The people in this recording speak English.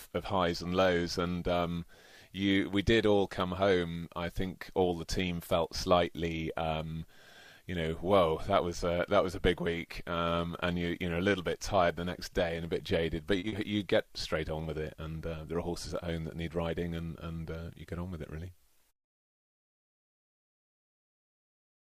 of highs and lows and um, you we did all come home I think all the team felt slightly um, you know, whoa, that was a, uh, that was a big week, um, and you you know a little bit tired the next day and a bit jaded, but you you get straight on with it, and uh, there are horses at home that need riding, and and uh, you get on with it really.